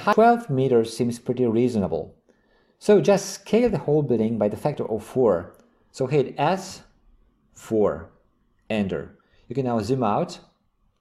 height 12 meters seems pretty reasonable. So just scale the whole building by the factor of 4 so hit S4, enter. You can now zoom out.